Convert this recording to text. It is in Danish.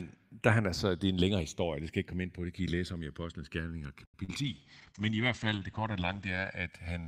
der er han altså, det er en længere historie, det skal jeg ikke komme ind på, det kan I læse om i Apostlenes Gerninger, kapitel 10. Men i hvert fald, det korte og lange, det er, at han